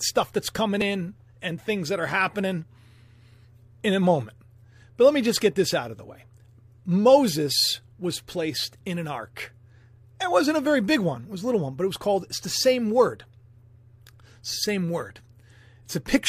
stuff that's coming in and things that are happening in a moment. But let me just get this out of the way. Moses was placed in an ark. It wasn't a very big one, it was a little one, but it was called, it's the same word. Same word. It's a picture.